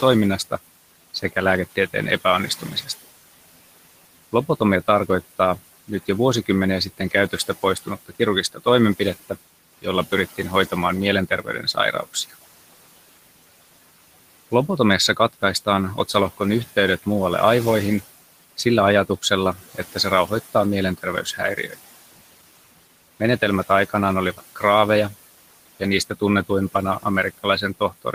toiminnasta sekä lääketieteen epäonnistumisesta. Lobotomia tarkoittaa nyt jo vuosikymmeniä sitten käytöstä poistunutta kirurgista toimenpidettä, jolla pyrittiin hoitamaan mielenterveyden sairauksia. Lobotomiassa katkaistaan otsalohkon yhteydet muualle aivoihin sillä ajatuksella, että se rauhoittaa mielenterveyshäiriöitä. Menetelmät aikanaan olivat kraaveja, ja niistä tunnetuimpana amerikkalaisen tohtori